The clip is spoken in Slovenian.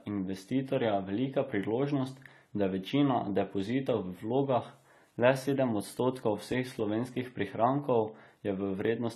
investitorja velika priložnost, da je večina depozitov v vlogah, le sedem odstotkov vseh slovenskih prihrankov je v vrednostnih